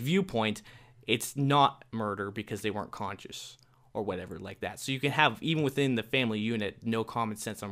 viewpoint, it's not murder because they weren't conscious or whatever like that. So you can have even within the family unit no common sense or